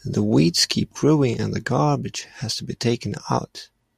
the weeds keep growing and the garbage has to be taken out.